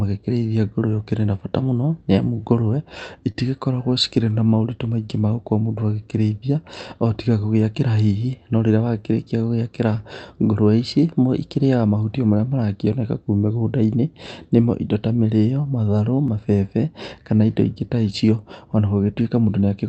magĩkĩrĩithia ngũrũwe ũkĩrĩ na bata mũno nĩamu ngũrũwe itĩgĩkoragwo cirĩkĩ na moritũ maingĩ magũkorwo mũndũ agĩkĩrĩithia o tiga gũgĩakĩra hihi no rĩrĩa wakĩrĩkia gũgĩakĩra ngũrũwe ici ikĩrĩaga mahuti marĩa marakĩoneka kũu mĩgũnda-inĩ nĩmo indo ta mĩrio ,matharũ ,mambembe kana indo ingĩ ta ico ona gũgĩtuĩka mũndũ nĩ